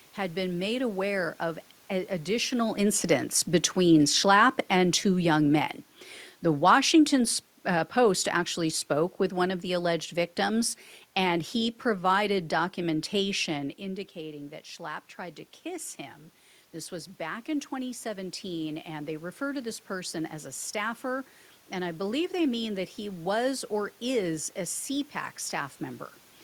had been made aware of additional incidents between Schlapp and two young men. The Washington uh, Post actually spoke with one of the alleged victims, and he provided documentation indicating that Schlapp tried to kiss him. This was back in 2017, and they refer to this person as a staffer, and I believe they mean that he was or is a CPAC staff member.